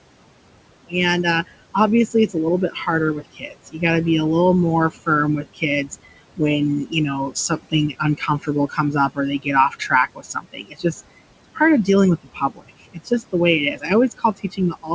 And uh, obviously, it's a little bit harder with kids. You got to be a little more firm with kids when, you know, something uncomfortable comes up or they get off track with something. It's just, it's part of dealing with the public. It's just the way it is. I always call teaching the ultimate